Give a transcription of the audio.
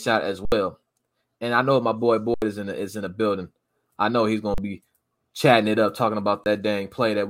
as well, and I know my boy Boyd is in a, is in a building. I know he's gonna be chatting it up, talking about that dang play that